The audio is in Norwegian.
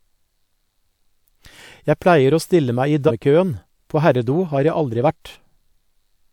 Jeg pleier å stille meg i damekøen, på herredo har jeg aldri vært.